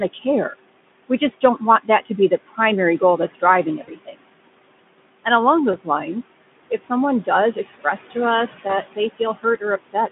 to care. We just don't want that to be the primary goal that's driving everything. And along those lines, if someone does express to us that they feel hurt or upset